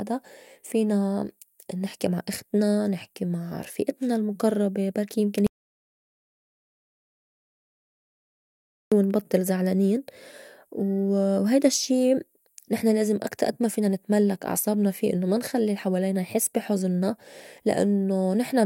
حدا. فينا نحكي مع اختنا، نحكي مع رفيئتنا المُقربة بركي يمكن ونبطّل زعلانين، و وهيدا الشّي نحن لازم أكتر أد ما فينا نتملّك أعصابنا في إنّو ما نخلّي الي حوالينا يحس بي حُزنّا لأنّو نحن